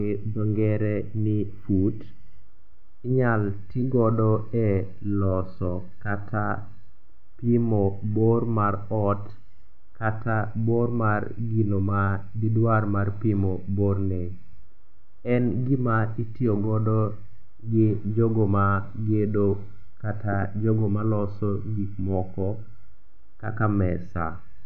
dho ngere ni fut inyal ti godo e loso kata pimo bor mar ot kata bor mar gino ma didwar mar pimo borne. En gima itiyogodo gi jogo ma gedo kata jogo maloso gikmoko kaka mesa.